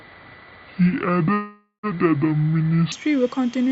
he added that the ministry will continue